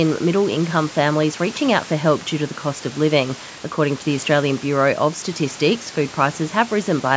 in middle income families reaching out for help due to the cost of living. According to the Australian Bureau of Statistics, food prices have risen by